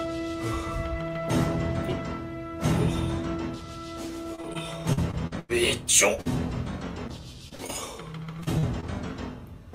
びちょ